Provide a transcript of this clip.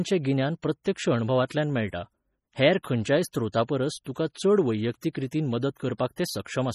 तांचें गिन्यान प्रत्यक्ष अणभवांतल्यान मेळटा, हेर खंयच्याय स्रोतापरस तुका चड वैयक्तीक रितीन मदत करपाक ते सक्षम आसात.